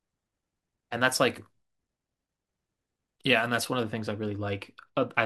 And that's like Yeah, and that's one of the things I really like. Uh, I